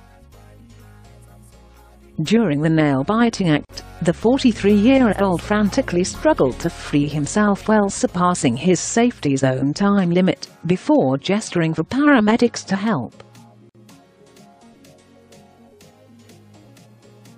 During the nail-biting act, the 43-year-old frantically struggled to free himself while surpassing his safety zone time limit before gesturing for paramedics to help.